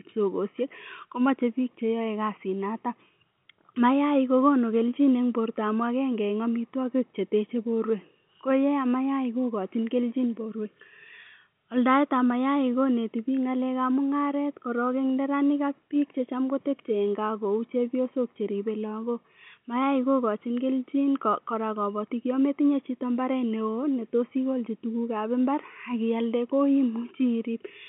sokosiek komachei biik cheyoei kasinato mayaik kokonu keljin eng' borto amu agenge eng' omitwokik chetechei borwek koyeam mayaik kokochin keljin borwek aldaetab mayaik koneti biik ng'alekab mung'aret korok eng' neranik ak biik checham kotepchei eng' kaa kou chepyosok cheribei lagok mayaik kokochin keljin kora kabotik yo metinye chito mbaret neo netos ikolji tukukab imbar akialde koimuchi